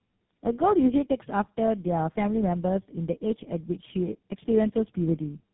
a girl usually takes after her family members in the age at which she experiences puberty